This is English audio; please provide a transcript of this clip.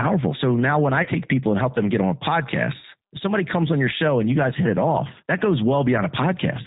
powerful. So now when I take people and help them get on podcasts, if somebody comes on your show and you guys hit it off, that goes well beyond a podcast.